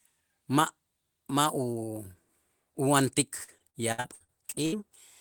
ma' ma' uwaantik yaab' k'in